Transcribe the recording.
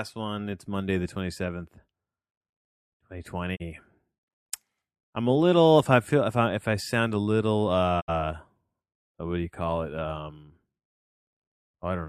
one. It's Monday, the 27th, 2020. I'm a little if I feel if I if I sound a little uh, uh what do you call it um I don't